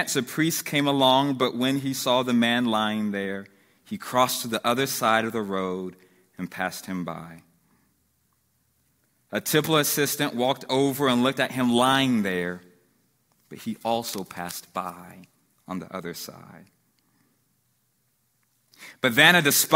a priest came along, but when he saw the man lying there, he crossed to the other side of the road and passed him by. A temple assistant walked over and looked at him lying there, but he also passed by on the other side. But then a